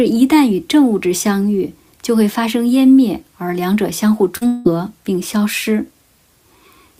一旦与正物质相遇，就会发生湮灭，而两者相互中和并消失。